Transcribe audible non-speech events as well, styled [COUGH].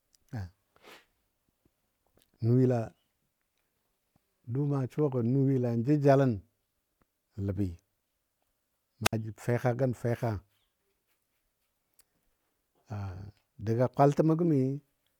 A nuyila, dʊʊma suwagɔ nuyila jəjalən ləbi ma jə feka gən fəka. [HESITATION] daga kwaltəmo gəmi